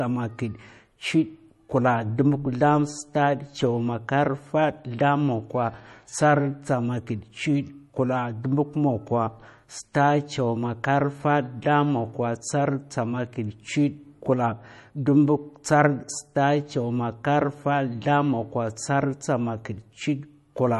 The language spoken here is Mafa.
tsamakid, chudè, kulla. d'mbuk zlam. stad, chaw, makar, fad, zlam, mokwa, tsrrd, tsamakid, chudè, kulla. d'mbuk mokwa. stad, chaw, makar, fad, zlam, mokwa, tsarrd, tsamakid, chudè, kulla. d'mbuk tsarrd. stad, chaw, makar, fad, zlam, mokwa, tsarrd, tsamakid, chudè, kulla.